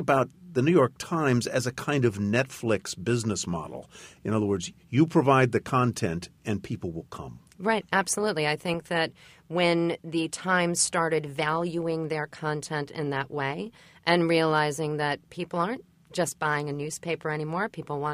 about the New York Times as a kind of Netflix business model. In other words, you provide the content and people will come. Right, absolutely. I think that when the Times started valuing their content in that way and realizing that people aren't just buying a newspaper anymore. People want